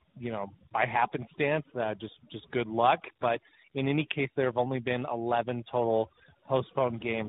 you know by happenstance uh, just just good luck but in any case there have only been 11 total postponed games